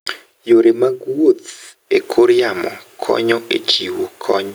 Yore mag wuoth e kor yamo konyo e chiwo kony